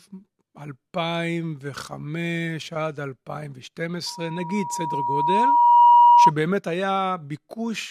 2005 עד 2012, נגיד סדר גודל, שבאמת היה ביקוש